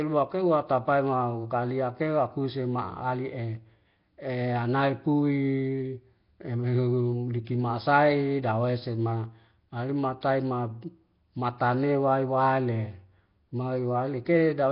weluak ke u'atapae nga ukalia ke wa'akuse ma'ale'e eanae pui ememeum diki ma'asai dawese ma malimi ma tai map matane wai wale mai walek ke